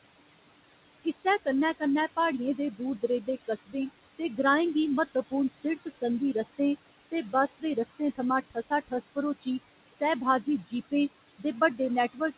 इस्सै कन्नै कन्नै प्हाड़ियें दे दूर दरेडे कस्बें ते ग्राएं गी म्हत्तवपूर्ण सिड़क संधी रस्तें ते बस दे रस्तें थमां ठसाठस भरोची सहभाजित जीपें दे बड्डे नेटवर्क